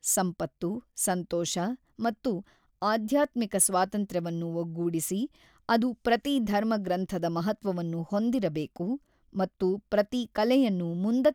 ಸಂಪತ್ತು, ಸಂತೋಷ ಮತ್ತು ಆಧ್ಯಾತ್ಮಿಕ ಸ್ವಾತಂತ್ರ್ಯವನ್ನು ಒಗ್ಗೂಡಿಸಿ, ಅದು ಪ್ರತಿ ಧರ್ಮಗ್ರಂಥದ ಮಹತ್ವವನ್ನು ಹೊಂದಿರಬೇಕು ಮತ್ತು ಪ್ರತಿ ಕಲೆಯನ್ನು ಮುಂದಕ್ಕೆ